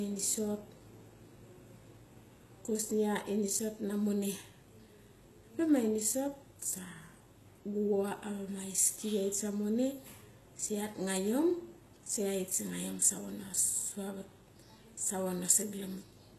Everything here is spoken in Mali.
ini sot. Kusnia ini sot na mone. Pema ini sot. sa gucha ara ma aiski kiaet sa moni sa kiat nga iom da kia et sa nga iom sa kiaet ngo iom da kiaet nga iom da kiaet sa